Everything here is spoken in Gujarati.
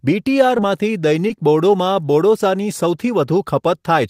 બી.ટી.આર.માંથી દૈનિક બોડોમાં બોડોસાની સૌથી વધુ ખપત થાય